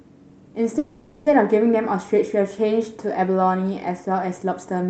instead of giving them ostrich we have changed to abalone as well as lobster